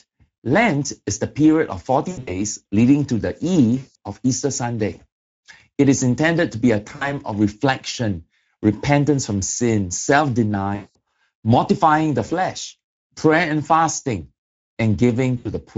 Lent is the period of 40 days leading to the eve of Easter Sunday. It is intended to be a time of reflection, repentance from sin, self denial, mortifying the flesh, prayer and fasting, and giving the